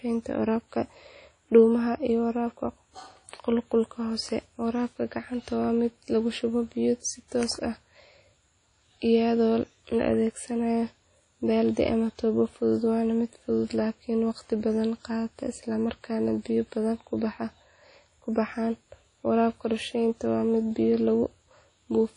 rusheynta, waraabka dhuumaha iyo waraabka qulqulka hoose. Waraabka gacanta waa mid lagu shubo biyo si toos ah iyadoo la adeegsanayo baaldi ama tuubo fudud waana mid fudud laakiin wakhti badan qaata isla markaana biyo badan ku baxaan. Waraabka rusheynta waa mid biyo lagu buufiyo